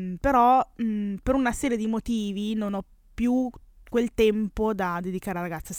però mh, mm, per una serie di motivi non ho più quel tempo da dedicare a ragazza